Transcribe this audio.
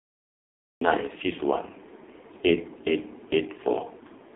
nine six one eight eight eight four